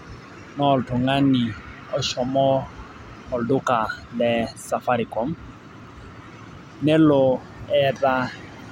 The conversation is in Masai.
na oltungani oshomo olduka lesafaricom neli eeta